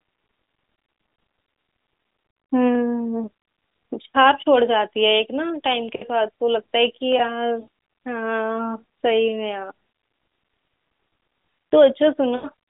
हम्म छाप छोड़ जाती है एक ना टाइम के साथ तो लगता है कि यार हाँ सही में यार तो अच्छा सुनो